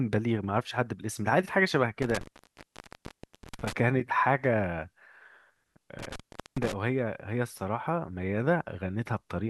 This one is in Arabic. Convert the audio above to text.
بليغ ما اعرفش حد بالاسم ده عادي حاجه شبه كده فكانت حاجه وهي هي الصراحه ميادة غنتها بطريقه